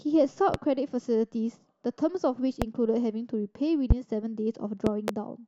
he had sought credit facilities the terms of which included having to repay within seven days of drawing down